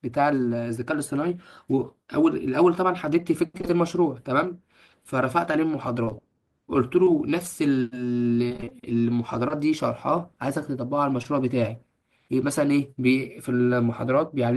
بتاع الذكاء الاصطناعي واول الاول طبعا حددت فكره المشروع تمام فرفعت عليه المحاضرات قلت له نفس ال- المحاضرات دي شرحها عايزك تطبقها على المشروع بتاعي ايه مثلا ايه بي في المحاضرات بيعلمني